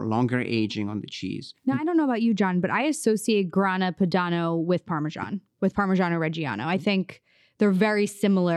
longer aging on the cheese. Now, I don't know about you, John, but I associate Grana Padano with Parmesan, with Parmigiano Reggiano. I think they're very similar